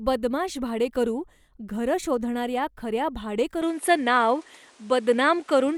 बदमाश भाडेकरू घरं शोधणाऱ्या खऱ्या भाडेकरूंचं नाव बदनाम करून